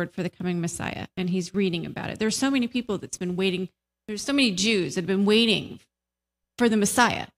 word for the coming Messiah. And he's reading about it. There's so many people that's been waiting. There's so many Jews that have been waiting for the Messiah.